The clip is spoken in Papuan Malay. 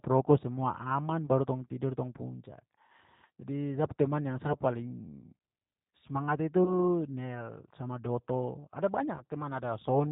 rokok, semua aman baru tong tidur tong puncak. Jadi sa pu teman yang sa paling semangat itu nel sama dotto. Ada banyak teman, ada sony